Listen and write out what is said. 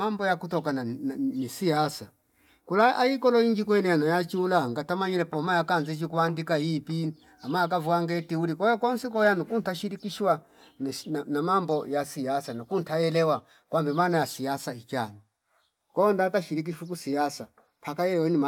amambo ya kutokana na ni siasa kula aikolo inji kwene yanu yachulanga tamaile po makaya kanzishu kuangika ipii ama kavwange wetuli kwa hio konsi koyanu kunta shirikishwa nisi na mambo ya siasa nukunta elewa kamvi maana ya siasa ichani ko ndata shiriki fuku siasa paka iwe yenu